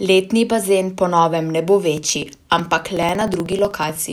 Letni bazen po novem ne bo večji, ampak le na drugi lokaciji.